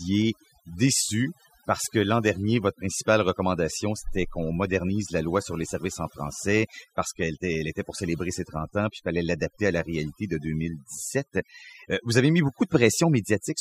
étiez déçu parce que l'an dernier, votre principale recommandation, c'était qu'on modernise la loi sur les services en français parce qu'elle était, pour célébrer ses 30 ans, puis il fallait l'adapter à la réalité de 2017. Euh, vous avez mis beaucoup de pression médiatique